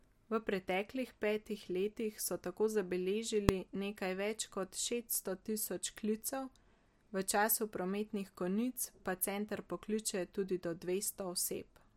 V preteklih petih letih so tako zabeležili nekaj več kot šeststo tisoč klicev, v času prometnih konic pa center pokliče tudi do dvesto oseb.